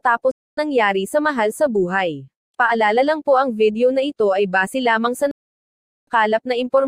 matapos nangyari sa mahal sa buhay. Paalala lang po ang video na ito ay base lamang sa nakalap na